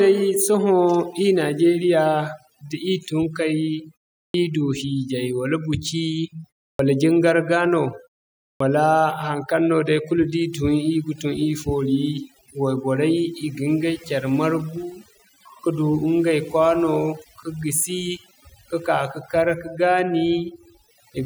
day sohõ, ir Najeriya, da ir tun kay da ir du hiijay wala buki, wala jingar ga no, wala haŋkaŋ no day kulu da ir tun ir ga tun ir foori, wayborey, ɲga ɲgay care margu, ka du ɲgay kwano ka gisi ka'ka ka kar ka gaani, i